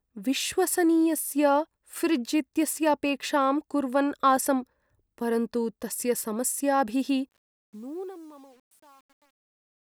विश्वसनीयस्य fridge इत्यस्य अपेक्षां कुर्वन् आसम्, परन्तु तस्य समस्याभिः नूनं मम उत्साहः